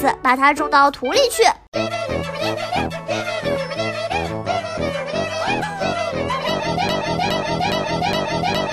子，把它种到土里去。